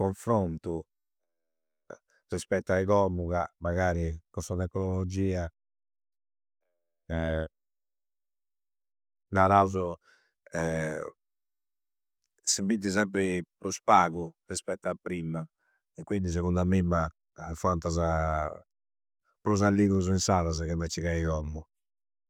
confrontu rispettu ai commu ca magari con sa tecnologia nerausu si binti sempri prus pagu rispettu a prima. E quindi segundu a mimma fuantasa prusu alligrusu insarsa inveci cai commu.